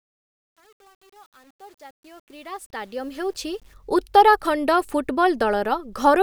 ହଲ୍‌ଦ୍ୱାନିର ଆନ୍ତର୍ଜାତୀୟ କ୍ରୀଡ଼ା ଷ୍ଟାଡିୟମ୍‌ ହେଉଛି ଉତ୍ତରାଖଣ୍ଡ ଫୁଟବଲ ଦଳର ଘରୋଇ